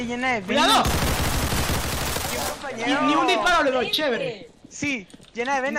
llena de Venom. Ni, un disparo le doy, chévere. Sí, llena de venas